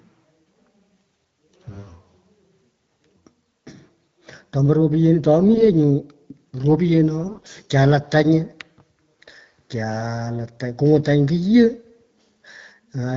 ropyen oo, kyala tanyi kyaala tanyi, kungwin tany kuyii aai